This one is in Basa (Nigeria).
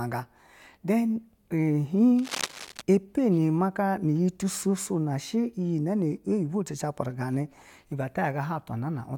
then ɛn hiin ipe no na maka iyi tisesho iyo na oyibwo ɛti shiperingana ibe ata yaga hwayi atwa na